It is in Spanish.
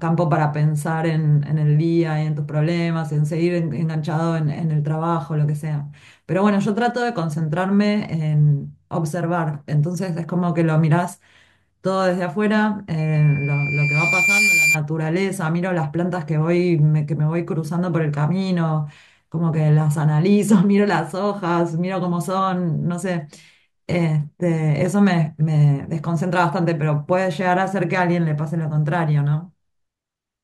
campo para pensar en, en el día y en tus problemas, en seguir en- enganchado en, en el trabajo, lo que sea. Pero bueno, yo trato de concentrarme en observar, entonces es como que lo mirás todo desde afuera, eh, lo, lo que va pasando, la naturaleza, miro las plantas que voy, me- que me voy cruzando por el camino, como que las analizo, miro las hojas, miro cómo son, no sé. Este, eso me, me desconcentra bastante, pero puede llegar a ser que a alguien le pase lo contrario, ¿no?